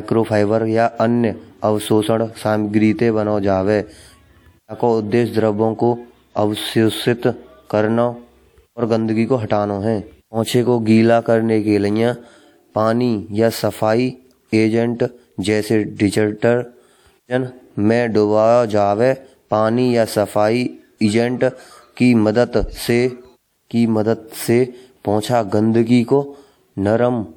Micro fibre या अन्य अवशोषण सामग्री ते बना जावे जाको उद्देश्य द्रबो को अवशोषित करनो और गंदगी को हटानो है। पोंछे को गीला करने को लिया पानी या सफाई एजेंट जैसे डिटर्जेंट मा दबाया जावे। पानी या सफाई एजेंट की मदद से पोंछा गंदगी को नरम